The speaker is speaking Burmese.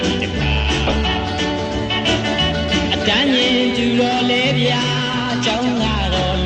တခါအတန်းရင်ကျူတော်လဲဗျာအကြောင်းကတော့